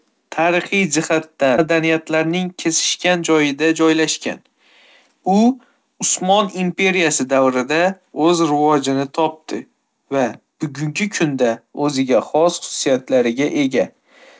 tarixiy jihatdan madaniyatlarning kesishgan joyida joylashgan. U Osmon imperiyasi davrida o'z rivojini topdi va bugungi kunda o'ziga xos xususiyatlarga ega.